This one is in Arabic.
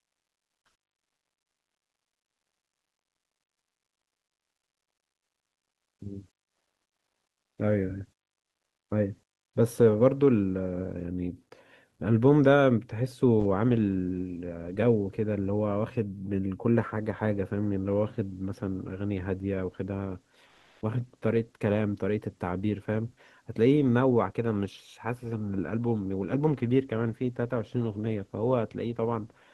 مم. ايوه ايوه أيوه. بس برضو ال يعني الالبوم ده بتحسه عامل جو كده اللي هو واخد من كل حاجه حاجه فاهم اللي هو واخد مثلا اغاني هاديه واخدها واخد طريقة كلام طريقة التعبير فاهم هتلاقيه منوع كده مش حاسس ان الألبوم والألبوم كبير كمان فيه 23 أغنية فهو هتلاقيه طبعا